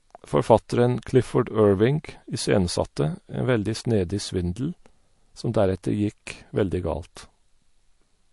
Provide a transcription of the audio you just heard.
Forfatteren Clifford Irving iscenesatte en veldig snedig svindel som deretter gikk veldig galt.